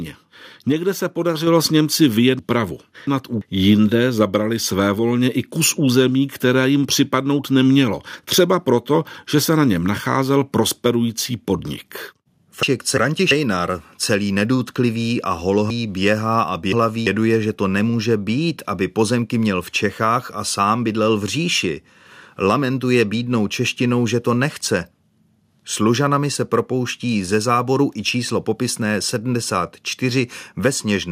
Někde se podařilo s Němci vyjednat úpravu. Jinde zabrali svévolně i kus území, které jim připadnout nemělo, třeba proto, že se na něm nacházel prosperující podnik. František Cejnar, celý nedůtklivý a holohlavý, běhá a běduje, že to nemůže být, aby pozemky měl v Čechách a sám bydlel v říši. Lamentuje bídnou češtinou, že to nechce. Služanami se propouští ze záboru i číslo popisné 74 ve Sněžném